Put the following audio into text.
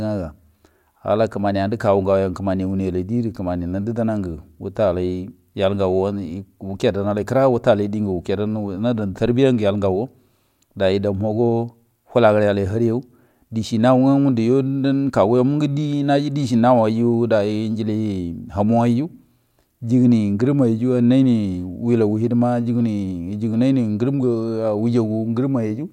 mənga ala kəmanie, ala kəmani andə kagu gaw gongə kəmani awuni alay die gərə kəmani nanda dawangə wuta yal gawgo, wulea ya allan kira gərə wuta alan diengə wuradan rə tarbiya ngə yal gaw go day daw mulu go hura gərə al hari aw decie naw ngwə ngun do yo dan kagu yo mungə, naji dienji naw ai bare yu dan njilie humu ayyu, jigəni ngorəm ayyu, amma ni welaga hidima, jigunay ni hujjagu ngərəm yu